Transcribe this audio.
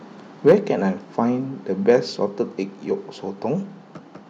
where can I find the best Salted Egg Yolk Sotong